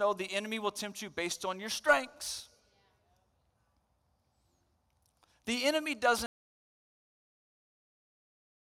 know the enemy will tempt you based on your strengths. The enemy doesn't